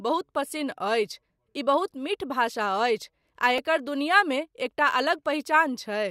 बहुत पसिन्न अछि, ई बहुत मीठ भाषा अछि आ एकर दुनियामे एकटा अलग पहिचान छै।